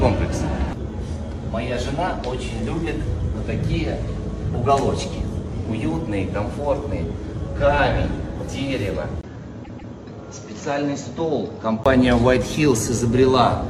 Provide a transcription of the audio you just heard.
комплекс. Моя жена очень любит вот такие уголочки. Уютные, комфортные. Камень, дерево. Специальный стол компания White Hills изобрела,